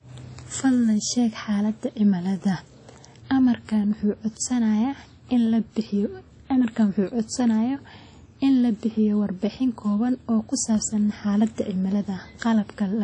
fadhlanii sheg xalada cimiladha